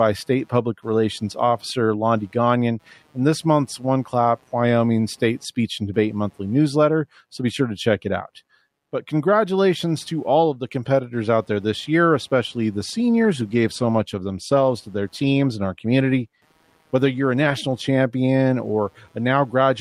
by State Public Relations Officer Londi Gagnon in this month's One Clap Wyoming State Speech and Debate Monthly newsletter, so be sure to check it out. But congratulations to all of the competitors out there this year, especially the seniors who gave so much of themselves to their teams and our community whether you're a national champion or a now graduated